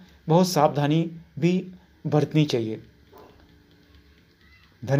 बहुत सावधानी भी बरतनी चाहिए